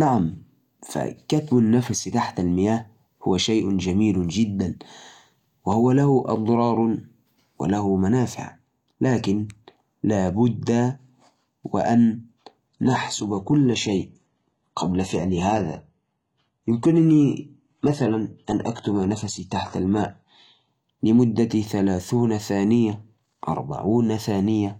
الغالب يمكن للإنسان العادي كتم نفسه تحت الماء لمده تتراوح بين ثلاثين ثانية إلى دقيقتين. لكن هذا يعتمد على اللياقه البدنية والقدره على التحمل. وأحياناً كثير على صحه الرئتين. بعض الغواصين المحترفين يمكنهم البقاء تحت الماء لفترات أطول تصل الي اربع دقائق او اكثر.